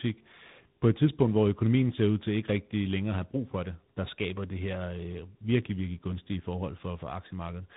på et tidspunkt, hvor økonomien ser ud til ikke rigtig længere at have brug for det, der skaber det her øh, virkelig, virkelig gunstige forhold for, for aktiemarkedet.